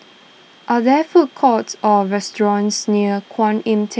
are there food courts or restaurants near Kuan Im